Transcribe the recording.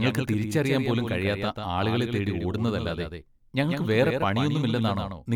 ഞങ്ങൾക്ക് തിരിച്ചറിയാൻ പോലും കഴിയാത്ത ആളുകളെ തേടി ഓടുന്നതല്ലാതെ ഞങ്ങൾക്ക് വേറെ പണിയൊന്നുമില്ലെന്നാണോ